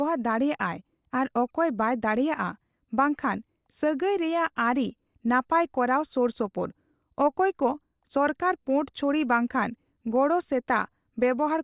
ᱫᱟᱲᱮᱭᱟᱜ ᱟᱭ ᱟᱨ ᱚᱠᱚᱭ ᱵᱟᱭ ᱫᱟᱲᱮᱭᱟᱜᱼᱟ ᱵᱟᱝ ᱠᱷᱟᱱ ᱥᱟᱹᱜᱟᱹᱭ ᱨᱮᱭᱟᱜ ᱟᱹᱨᱤ ᱱᱟᱯᱟᱭ ᱠᱚᱨᱟᱣ ᱥᱳᱨᱥᱳᱯᱚᱨ ᱾ ᱚᱠᱚᱭ ᱠᱚ ᱥᱚᱨᱠᱟᱨ ᱯᱳᱸᱰ ᱪᱷᱚᱲᱤ ᱵᱟᱝᱠᱷᱟᱱ ᱜᱚᱲᱚ ᱥᱮᱛᱟ ᱵᱮᱣᱦᱟᱨ